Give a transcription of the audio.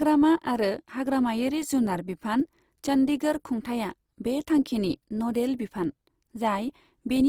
हाग्रामा आरो हाग्रामायारि जुनार बिफान, चंडीगढ़ खुंथाइया बे थांखिनि न'डेल बिफान, जाय बेनि